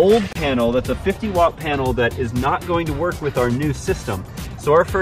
old panel that's a 50 watt panel that is not going to work with our new system. So our first